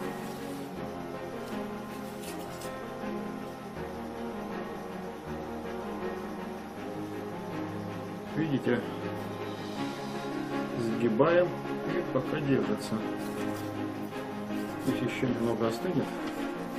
видите, сгибаем и пока держится. Пусть еще немного остынет.